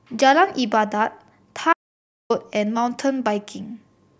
Jalan Ibadat Tah Road and Mountain Biking